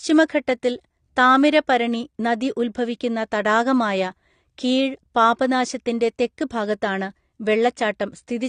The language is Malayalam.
പശ്ചിമഘട്ടത്തില്‍ താമിരപരണി നദി ഉത്ഭവിക്കുന്ന തടാകമായ കീഴ് പാപനാശത്തിന്റെ തെക്ക് ഭാഗത്താണ് വെള്ളച്ചാട്ടം സ്ഥിതി